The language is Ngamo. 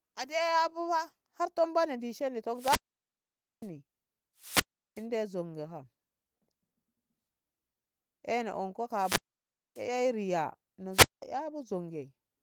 a nde abu fa har tom bano ndishenni to inde zonge ha, ena onko eriya no e bu zonge.